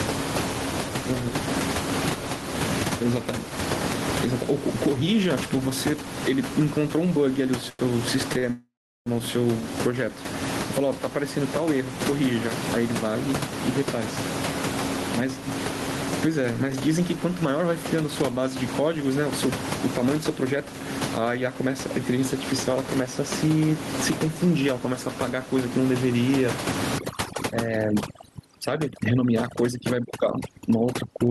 Aham. Exatamente. Exata. Ou co- corrija, tipo, você ele encontrou um bug ali, o seu sistema, o seu projeto. Você falou, ó, tá aparecendo tal erro, corrija. Aí ele vai e, e refaz. Mas, pois é, mas dizem que quanto maior vai ficando a sua base de códigos, né, o seu, o tamanho do seu projeto, a IA começa, a inteligência artificial, ela começa a se, se confundir, ela começa a apagar coisa que não deveria, sabe? Renomear coisa que vai bugar uma outra coisa.